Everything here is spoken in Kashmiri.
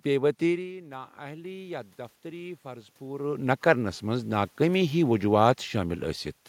بے٘ وتیری ، نااہلی، یا دفتری فرٕضَ پوُرٕ نہ كرنس منز ناكٲمی ہی وجوٗحات شٲمِل ٲسِتھ ۔